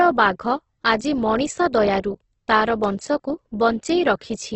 ବାଘ, ଆଜି ମଣିଷ ଦୟାରୁ, ତା’ର ବଂଶକୁ ବଞ୍ଚେଇ ରଖିଛି